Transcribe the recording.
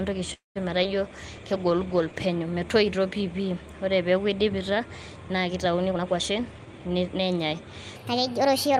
nintoki aisho metaa ijo kegoligol peno metoito piipi. ore peaku idipita naa kitayuni kuna kwashen nenyae .ore oshi ormarenke